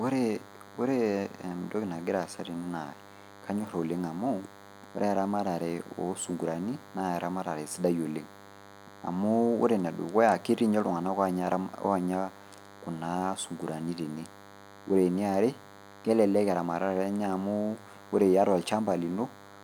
Oree, ore entoki nagiraasa tene naa kanyorr oleng' amuu ore eramatare oosung'urani naa ramatare sidai oleng'. Amuu ore enedukuya ketii ninye iltung'anak oonya kuna sung'urani tene. Ore niare kelelek eramatare enye amuu ore iata olchamba lino